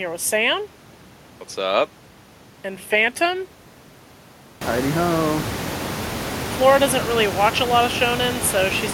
here with Sam. What's up? And Phantom. Heidi ho. Flora doesn't really watch a lot of shonen, so she's